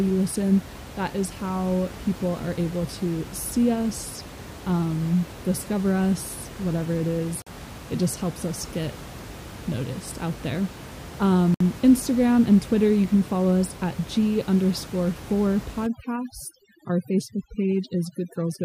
you listen. That is how people are able to see us, um, discover us, whatever it is. It just helps us get noticed out there. Um, Instagram and Twitter, you can follow us at G underscore four podcast. Our Facebook page is Good Girls Go